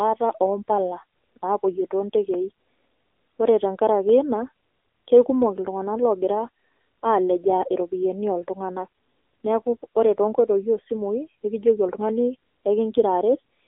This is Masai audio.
elaata oo mpala naapuoyie too ntekei. ore tenkaraki ina keikumok iltunganak oogira alejaa iropiyiani ooltunganak, neeku ore too nkoitoi ooo simui naa ekijoki oltungani ekigira aret